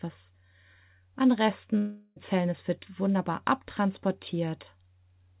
was an Resten Zellen ist, wird wunderbar abtransportiert